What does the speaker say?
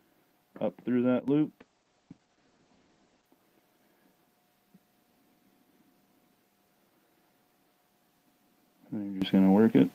up through that loop. And then you're just going to work it.